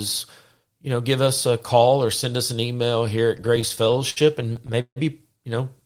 you know, give us a call or send us an email here at Grace Fellowship and maybe, you know,